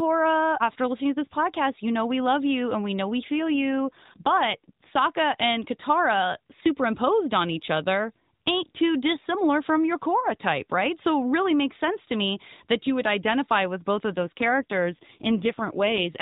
Korra after listening to this podcast, you know we love you and we know we feel you. But Sokka and Katara superimposed on each other ain't too dissimilar from your Korra type, right? So it really makes sense to me that you would identify with both of those characters in different ways